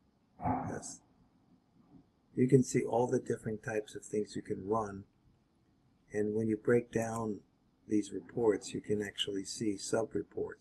Yes, you can see all the different types of things you can run. And when you break down these reports, you can actually see sub-reports,